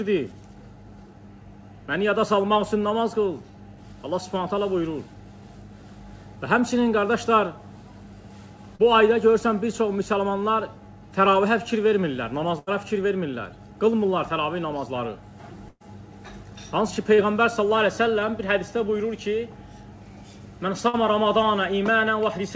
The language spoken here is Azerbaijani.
zikirdir. Məni yada salmaq üçün namaz qıl. Allah subhanət hala buyurur. Və həmçinin qardaşlar, bu ayda görürsən bir çox müsəlmanlar Təravihə fikir vermirlər, namazlara fikir vermirlər. Qılmırlar təravih namazları. Hansı ki Peyğəmbər sallallahu əleyhi və səlləm bir hədisdə buyurur ki: "Mən sama Ramazana imanan və